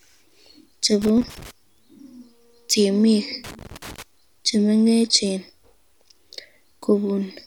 chebo temik chemengechen kobun